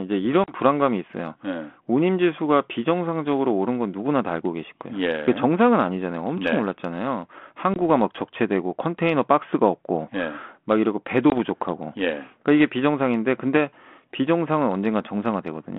이제 이런 불안감이 있어요. 예. 운임 지수가 비정상적으로 오른 건 누구나 다 알고 계실 거예요. 예. 그 정상은 아니잖아요. 엄청 네. 올랐잖아요. 항구가 막 적체되고 컨테이너 박스가 없고 예. 막 이러고 배도 부족하고. 예. 그러니까 이게 비정상인데 근데 비정상은 언젠가 정상화 되거든요.